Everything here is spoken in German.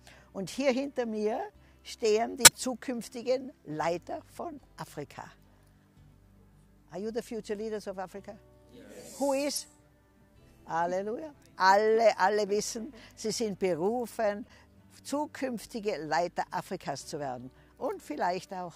Und hier hinter mir stehen die zukünftigen Leiter von Afrika. Are you the future leaders of Africa? Yes. Who is? Halleluja. Alle, alle wissen, sie sind berufen, zukünftige Leiter Afrikas zu werden und vielleicht auch